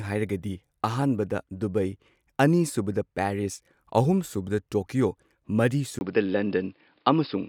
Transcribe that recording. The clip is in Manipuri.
ꯍꯥꯏꯔꯒꯗꯤ ꯑꯍꯥꯟꯕꯗ ꯗꯨꯕꯥꯏ ꯑꯅꯤꯁꯨꯕꯗ ꯄꯦꯔꯤꯁ ꯑꯍꯨꯝꯁꯨꯕꯗ ꯇꯣꯀ꯭ꯌꯣ ꯃꯔꯤꯁꯨꯕꯗ ꯂꯟꯗꯟ ꯑꯃꯁꯨꯡ